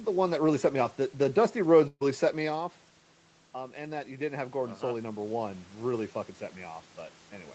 the one that really set me off. The the Dusty Rhodes really set me off. Um, and that you didn't have Gordon uh-huh. number one really fucking set me off. But anyway.